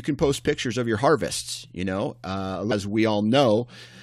can post pictures of your harvests. You know, uh, a little as we all know,